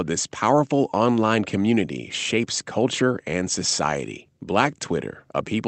this powerful online community shapes culture and society. Black Twitter, A People's